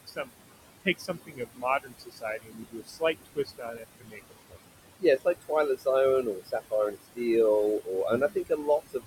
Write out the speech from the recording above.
some take something of modern society and we do a slight twist on it to make a point. Yeah, it's like Twilight Zone or Sapphire and Steel, or and I think mm. a lot of